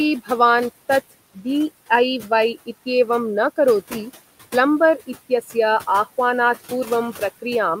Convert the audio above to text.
भवान् तत् डि.ऐ.वै. इत्येवं न करोति, प्लम्बर् इत्यस्य आह्वानात् पूर्वं प्रक्रियां,